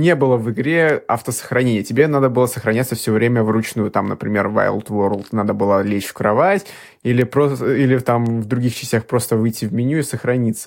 было в игре автосохранения. Тебе надо было сохраняться все время вручную. Там, например, в Wild World надо было лечь в кровать или, просто, или там в других частях просто выйти в меню и сохраниться.